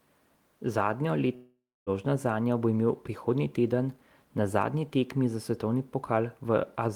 Zadnjo letošnjo priložnost zanjo bo imel prihodnji teden na zadnji tekmi za svetovni pokal v